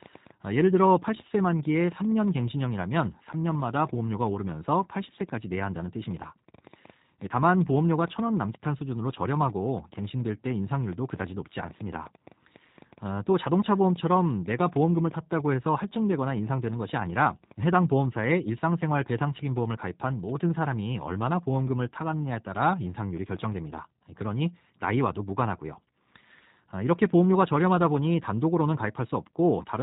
아, 예를 들어 80세 만기에 3년 갱신형이라면 3년마다 보험료가 오르면서 80세까지 내야 한다는 뜻입니다. 예, 다만 보험료가 1,000원 남짓한 수준으로 저렴하고 갱신될 때 인상률도 그다지 높지 않습니다. 아, 또 자동차 보험처럼 내가 보험금을 탔다고 해서 할증되거나 인상되는 것이 아니라 해당 보험사에 일상생활 배상 책임 보험을 가입한 모든 사람이 얼마나 보험금을 타갔느냐에 따라 인상률이 결정됩니다. 예, 그러니 나이와도 무관하고요. 아, 이렇게 보험료가 저렴하다 보니 단독으로는 가입할 수 없고 다른